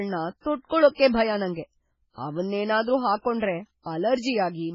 ತೊಟ್ಕೊಳಕ್ಕೇ ಭಯ ನಂಗೆ.. ಅವನ್ನೇನಾದ್ರೂ ಹಾಕೊಂಡ್ರೆ ಅಲರ್ಜಿಯಾಗಿ